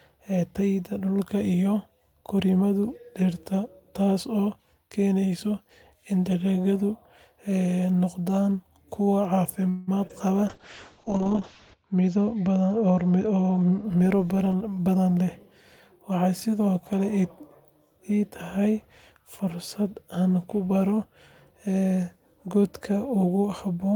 tayada dhulka iyo korriimada dhirta, taasoo keeneysa in dalagyadu noqdaan kuwo caafimaad qaba oo midho badan leh. Waxay sidoo kale ii tahay fursad aan ku barto goorta ugu habboon